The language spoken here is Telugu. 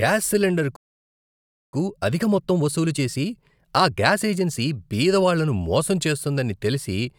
గ్యాస్ సిలిండర్కు అధిక మొత్తం వసూలు చేసి ఆ గ్యాస్ ఏజెన్సీ బీద వాళ్ళను మోసం చేస్తోందని తెలిసి